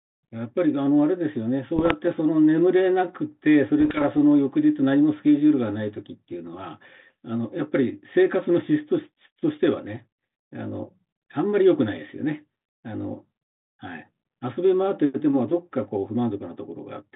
やっぱり、あの、あれですよね。そうやって、その眠れなくて、それからその翌日何もスケジュールがない時っていうのは、あの、やっぱり生活の質と質としてはね、あの、あんまり良くないですよね。あの、はい。遊び回ってても、どっかこう不満足なところがあっ